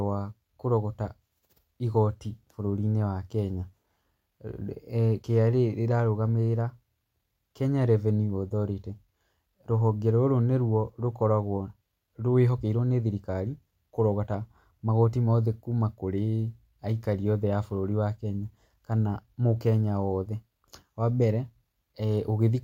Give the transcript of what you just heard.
rwa kũrogota igoti bũrũri-inĩ wa Kenya. KRA rĩrarũgamĩrĩra Kenya Revenue Authority. Rũhonge rũrũ nĩ ruo rũkoragwo rwĩhokeirwo nĩ thirikari kũrogota magoti mothe kuma kũrĩ aikari othe a bũrũri wa Kenya kana Mũkenya o wothe. Wa mbere ũgĩthiĩ